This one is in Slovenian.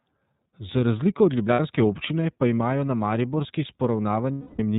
Za razliko od ljubljanske občine pa imajo na mariborski s poravnavanjem najemnin